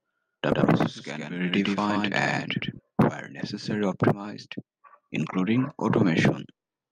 the processes can be re-defined and where necessary optimised, including automation.